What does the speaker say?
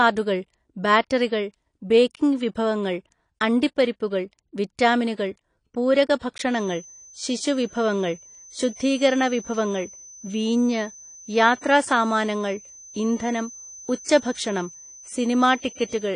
കാർഡുകൾ, ബാറ്ററികൾ, ബേക്കിംഗ് വിഭവങ്ങള്‍, അണ്ടിപ്പരിപ്പുകള്‍, വിറ്റാമിനുകൾ, പൂരക ഭക്ഷണങ്ങള്‍, ശിശു വിഭവങ്ങള്‍, ശുദ്ധീകരണ വിഭവങ്ങള്‍, വീഞ്ഞ്, യാത്രാസാമാനങ്ങള്‍, ഇന്ധനം, ഉച്ചഭക്ഷണം, സിനിമാ ടിക്കറ്റുകൾ